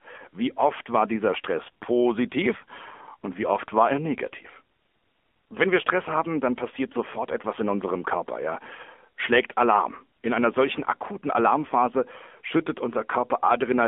Wie oft war dieser Stress positiv und wie oft war er negativ? Wenn wir Stress haben, dann passiert sofort etwas in unserem Körper, ja? Schlägt Alarm. In einer solchen akuten Alarmphase schüttet unser Körper Adrenalin